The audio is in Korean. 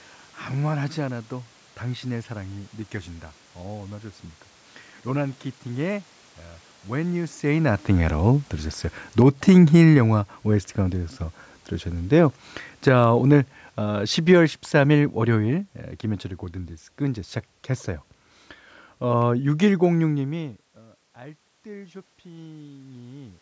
아무 말 하지 않아도 당신의 사랑이 느껴진다. 어, 얼마나 좋습니까? 로난 키팅의 어, When You Say Nothing At All 들으셨어요. 노팅힐 영화 OST 가운데서 들으셨는데요. 자, 오늘 12월 어, 13일 월요일 김현철의 골든디스크 이제 시작했어요. 어, 6106님이 어, 알뜰 쇼핑이